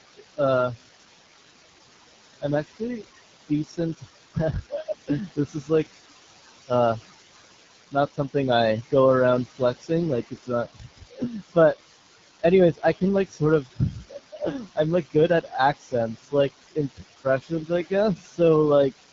uh, I'm actually decent. this is like uh not something I go around flexing. Like it's not But anyways, I can like sort of I'm like good at accents, like impressions, I guess. So like